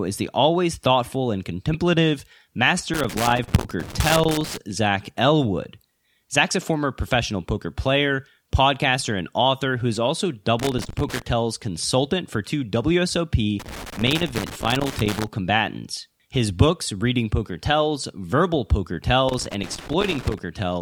is the always thoughtful and contemplative master of live poker tells, Zach Elwood. Zach's a former professional poker player, podcaster, and author who's also doubled as a Poker Tells consultant for two WSOP main event final table combatants. His books, Reading Poker Tells, Verbal Poker Tells, and Exploiting Poker Tells,